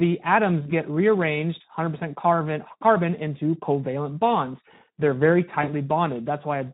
The atoms get rearranged, 100% carbon, carbon into covalent bonds. They're very tightly bonded. That's why a